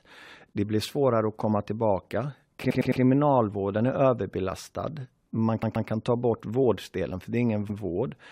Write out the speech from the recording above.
Det blir svårare att komma tillbaka. Kriminalvården är överbelastad. Man kan ta bort vårdstelen, för det är ingen vård.